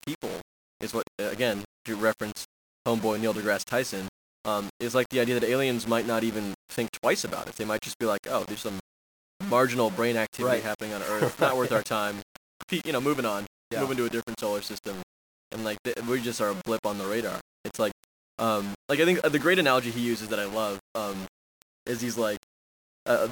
people is what again to reference homeboy Neil deGrasse Tyson um, is like the idea that aliens might not even think twice about us. They might just be like, oh, there's some marginal brain activity right. happening on Earth, not worth our time. Pe- you know, moving on, yeah. moving to a different solar system, and like th- we just are a blip on the radar. It's like, um, like I think uh, the great analogy he uses that I love um, is he's like uh,